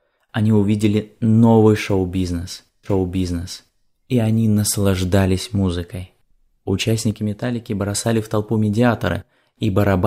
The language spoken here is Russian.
они увидели новый шоу-бизнес. И они наслаждались музыкой. Участники «Металлики» бросали в толпу медиаторы и барабанные